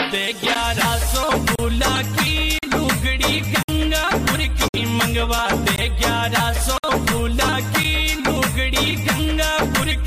दे ग्यारह सौ भूला की लुगड़ी गंगापुर की मंगवा दे ग्यारह सौ भूला की लुगड़ी गंगापुर